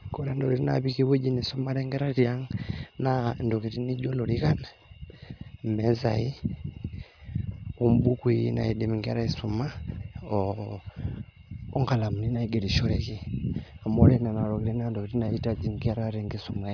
ore ntokiting napiki ewueji naisumare nkera tiang' naa ntokiting' naijio lorikan ,misai ,ombukui naidim inkera aisuma onkalamuni naigerishoreki amu nena tokiting naa ntokiitng naitaji nkera enye